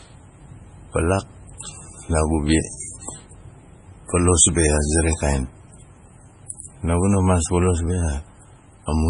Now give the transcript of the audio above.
valaak, naagun bi falos be a ze ra kaain. Naaguna maas falos be a mun